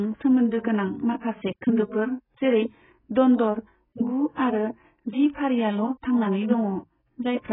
सोमोन्दो गोनां माखासे खोन्दोफोर जेरै दन्दर गु आरो जि फारिआल' थांनानै दङ, जायफ्रा